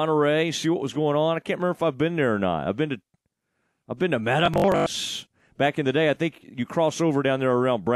Monterrey, see what was going on. I can't remember if I've been there or not. I've been to, I've been to Matamoros back in the day. I think you cross over down there around